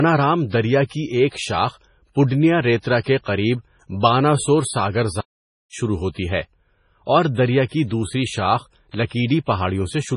پانارام دریا کی ایک شاخ پڈنیاریترا کے قریب باناسور ساگر شروع ہوتی ہے اور دریا کی دوسری شاخ لکیڈی پہاڑیوں سے